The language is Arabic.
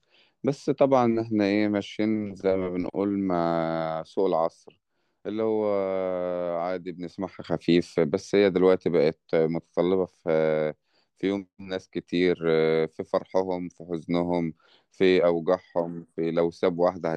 بس طبعا احنا ايه ماشيين زي ما بنقول مع سوق العصر اللي هو عادي بنسمعها خفيف بس هي دلوقتي بقت متطلبة في في يوم ناس كتير في فرحهم في حزنهم في اوجاعهم في لو ساب واحدة